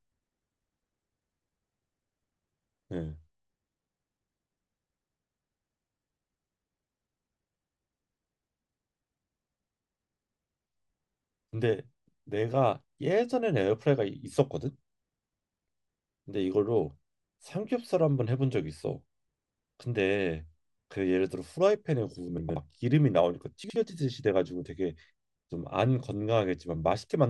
예. 근데 내가 예전에는 에어프라이가 있었거든. 근데 이걸로 삼겹살 한번 해본 적이 있어. 근데 그 예를 들어 후라이팬에 구우면 막 기름이 나오니까 튀겨지듯이 돼가지고 되게 좀 안 건강하겠지만 맛있게